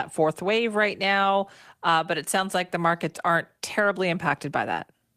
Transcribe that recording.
that fourth wave right now. Uh, but it sounds like the markets aren't terribly impacted by that.